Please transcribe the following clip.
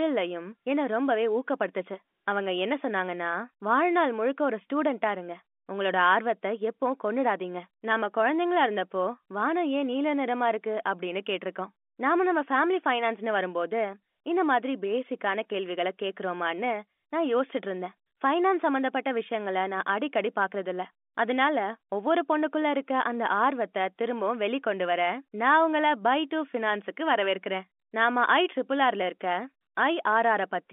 தொழிலையும் என்னை ரொம்பவே ஊக்கப்படுத்துச்சு அவங்க என்ன சொன்னாங்கன்னா வாழ்நாள் முழுக்க ஒரு ஸ்டூடெண்டா இருங்க உங்களோட ஆர்வத்தை எப்போ கொண்டுடாதீங்க நாம குழந்தைங்களா இருந்தப்போ வானம் ஏன் நீல நிறமா இருக்கு அப்படின்னு கேட்டிருக்கோம் நாம நம்ம ஃபேமிலி ஃபைனான்ஸ்னு வரும்போது இந்த மாதிரி பேசிக்கான கேள்விகளை கேக்குறோமான்னு நான் யோசிச்சுட்டு இருந்தேன் ஃபைனான்ஸ் சம்பந்தப்பட்ட விஷயங்களை நான் அடிக்கடி பாக்குறது இல்ல அதனால ஒவ்வொரு பொண்ணுக்குள்ள இருக்க அந்த ஆர்வத்தை திரும்பவும் வெளிக்கொண்டு வர நான் உங்களை பை டு ஃபினான்ஸுக்கு வரவேற்கிறேன் நாம ஐ ட்ரிபிள் ஆர்ல இருக்க ஐ ஆரை பத்தி